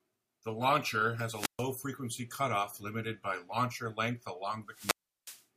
The Launcher has frequency cutoff limited by launcher length along